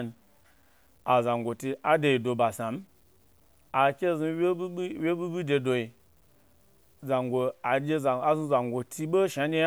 Azangoti a deyi do ba snam, a ke zni wye ɓiɓi wye, ɓiɓi dedo zango a ɗye zan, aɗye zangot ɓe shna hɗye yna